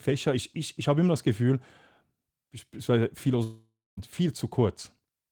Fächer, ich, ich, ich habe immer das Gefühl, Philosophie viel zu kurz,